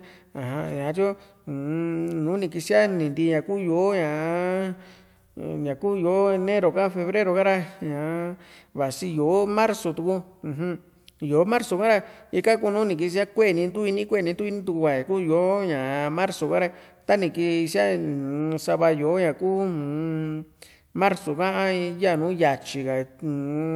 aja ñatyu uu-m nuni kisíaa ni ntii ña kuu yó´o ñaa ñaku yó´o enero ka febrero ka ra ñaa vasi yó´o marzu tuku uja yó´o marzu ka ra ika kuu nùù ni kisíaa kueni ntu ini kue ni ntu ini tuku ña ku yó´o ñaa marzu ka´ra tani kisíaa mm sava yó´o ñaku u-m marzu ka a yanu yatyi ka u-m